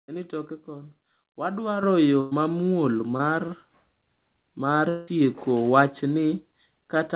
Wadwaro yo mamuol mar mar tieko wachni, kata